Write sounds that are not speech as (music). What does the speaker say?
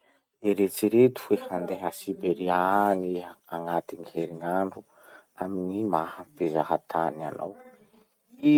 Eritsereto hoe handhe a Siberie agny iha agnatin'ny herinandro amy gny maha mpizaha tany anao. (noise)